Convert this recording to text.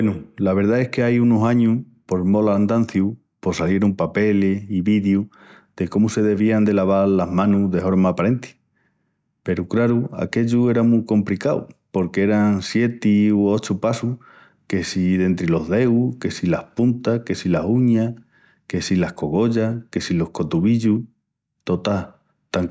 Güenu, la verdá es que ai unus añus, por mó'l andanciu pos salierun papelis i i¡vidius de cómu se devían de laval las manus de horma aparenti peru, craru, aquellu era mu compricau porque eran sieti u ochu passus, que si dentri los deus, que si las puntas, que si las uñas, que si las cogollas, que si los cotuvillus,... Total, tan